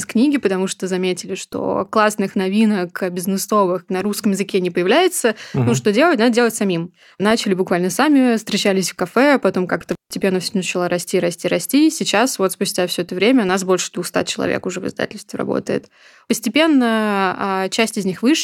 бизнес-книги, потому что заметили, что классных новинок бизнесовых на русском языке не появляется. Угу. Ну, что делать? Надо делать самим. Начали буквально сами, встречались в кафе, а потом как-то постепенно все начало расти, расти, расти. И сейчас, вот спустя все это время, у нас больше 200 человек уже в издательстве работает. Постепенно а, часть из них